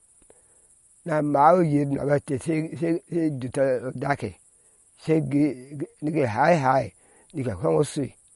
na mau iyer nasharkente she duta a dak ke nike hahai nike efwen oshui